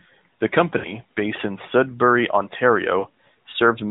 The company, based in Sudbury, Ontario, served